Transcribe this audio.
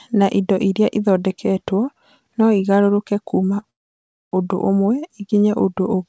na indo iria ithondeketwo no igarũrũke kuuma ũndũ ũmwe ikinye ũndũ